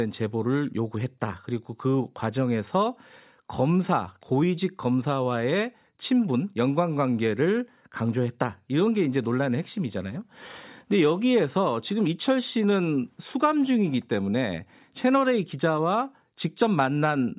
제보를 요구했다. 그리고 그 과정에서 검사, 고위직 검사와의 친분, 연관 관계를 강조했다. 이런 게 이제 논란의 핵심이잖아요. 근데 여기에서 지금 이철 씨는 수감 중이기 때문에 채널A 기자와 직접 만난